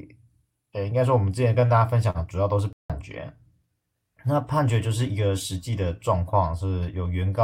呃，应该说我们之前跟大家分享主要都是判决。那判决就是一个实际的状况，是有原